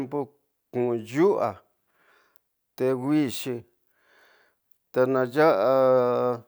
tiempo kuvun yuxa te wixi te na yosa